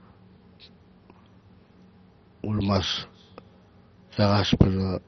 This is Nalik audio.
gu nha mas texas panaa